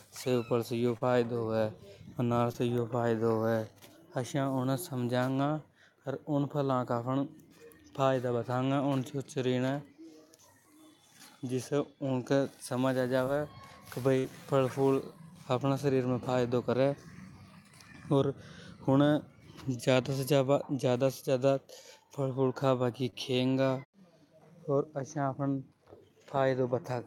ऑनर से यो फायदों होवे। आशय समझाऊंगा और उन का फायदा बतांगा। जिसे उन से समझ आ जागी के भय फल फूल अपना शरीर में फायदों करे और उने की ख़ेंगेला ओर आपन आसा फायदों बता